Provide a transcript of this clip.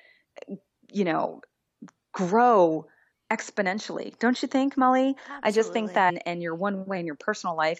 you know, grow exponentially. Don't you think, Molly? Absolutely. I just think that and and you're one way in your personal life